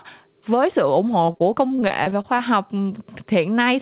với sự ủng hộ của công nghệ và khoa học hiện nay